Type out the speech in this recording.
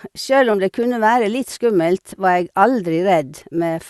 Sjøl om det kunne være litt skummelt, var jeg aldri redd med